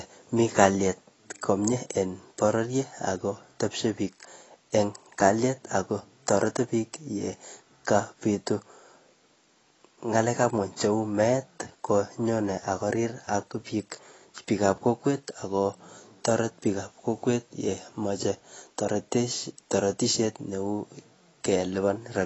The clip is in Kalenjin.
mii kalyet komyee en bororiet akotepshe biik eng kalyet, akotoreti biik yekapitu ngalek ap nguny cheuu meet konyone akorir ak biik, biikab kokwet, akotoret biik ab kokwet yemache toretet toretishet neu kelipan